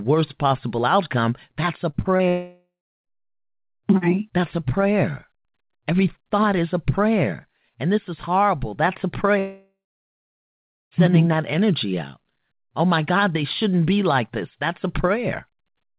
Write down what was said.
worst possible outcome. That's a prayer. Right. That's a prayer. Every thought is a prayer. And this is horrible. That's a prayer. sending mm-hmm. that energy out. Oh my God, they shouldn't be like this. That's a prayer.